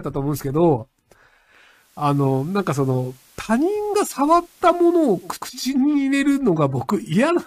ったと思うんですけど、あの、なんかその他人が触ったものを口に入れるのが僕嫌な